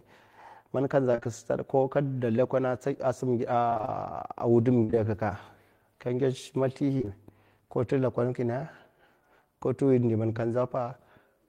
man ka nza man ka dida a lekon asum ngidekake ko l'lekon kina ko t'sum man ka nza pa